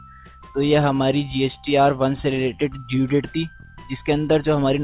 तो ये हमारी G S T R one से रिलेटेड ड्यू डेट थी जिसके अंदर जो हमारी